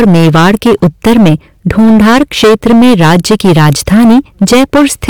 मेवाड़ के उत्तर में ढूंढार क्षेत्र में राज्य की राजधानी जयपुर स्थित